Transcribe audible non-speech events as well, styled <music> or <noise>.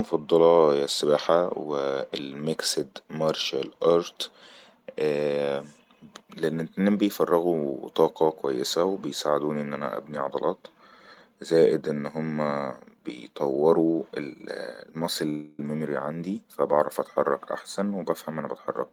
المفضله هيا السباحة هو المكسد مارشل ارد <hesitation> لأن لاتنين يفرغو طاقة كويسه وبيساعدوني ان انا ابني عضلات زائد أنهم يطورو المسل ممري عندي فأعرف أن أتحرك أحسن وبفهم أنا بتحرك